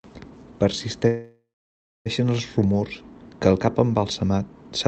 Persisteixen els rumors que el cap embalsamat